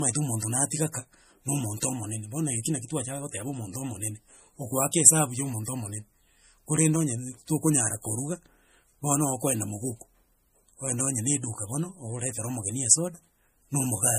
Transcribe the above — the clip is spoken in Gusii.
namaete omonto natiga ka, na omonto omonene. Bono eki naki twachaka goteba omonto omonene, ogoaka esabu ya omonto omonene, korende onye tokonyara koruga, bono okoenda moguko oende onye na eduka bono, ooretere omogeni esoda, na omogati,